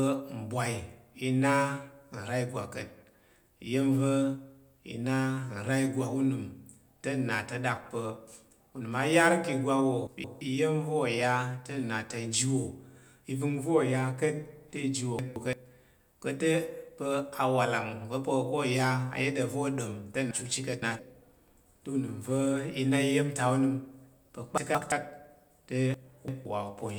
mbwai i na nra igwak ka̱t iyəngva̱ i na ura igwak va̱ unəm te na to ɗak pa̱ unəm a yar ka̱ ìgwak wo pa̱ iya̱m va̱ o ya te na ta iji wo ivengva̱ ka̱t te ji wokat kat te pa a wakang vo polo ya aya da vo o ɗom te achu chit kat ta̱ uva̱ i na iya̱m ta onəm pa̱ pa chichat te uwa